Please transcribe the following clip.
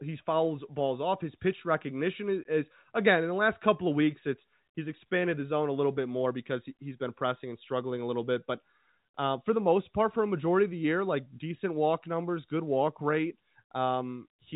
he fouls balls off his pitch recognition is, is, again in the last couple of weeks it's he's expanded the zone a little bit more because he, has been pressing and struggling a little bit but uh, for the most part, for a majority of the year, like decent walk numbers, good walk rate. Um,